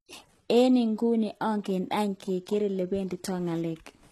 " Eng iguni onge kany keker elebedito nga'lek.